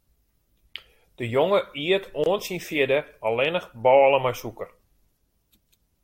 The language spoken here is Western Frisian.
De jonge iet oant syn fjirde allinnich bôle mei sûker.